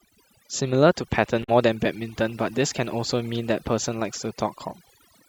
similar to pattern more than badminton but this can also mean that person likes to talk cock